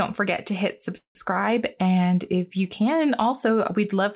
don't forget to hit subscribe. And if you can, also, we'd love